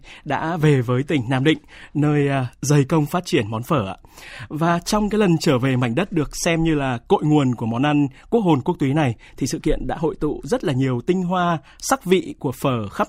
đã về với tỉnh Nam Định nơi à, dày công phát triển món phở Và trong cái lần trở về mảnh đất được xem như là cội nguồn của món ăn quốc hồn quốc túy này thì sự kiện đã hội tụ rất là nhiều tinh hoa sắc vị của phở khắp